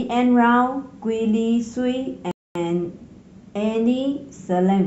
N Rao Gwee Li Sui and Aini Salim